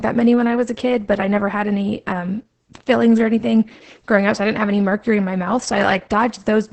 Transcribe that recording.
that many when I was a kid, but I never had any um, fillings or anything growing up, so I didn't have any mercury in my mouth, so I like dodged those